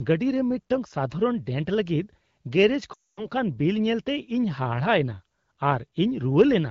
ᱜᱟᱹᱰᱤᱨᱮ ᱢᱤᱫᱴᱟᱝ ᱥᱟᱫᱷᱟᱨᱚᱱ ᱰᱮᱱᱴ ᱞᱟᱹᱜᱤᱫ ᱜᱮᱨᱮᱡᱽ ᱱᱚᱝᱠᱟᱱ ᱵᱤᱞ ᱧᱮᱞᱛᱮ ᱤᱧ ᱦᱟᱦᱟᱲᱟ ᱮᱱᱟ ᱟᱨ ᱤᱧ ᱨᱩᱣᱟᱹ ᱞᱮᱱᱟ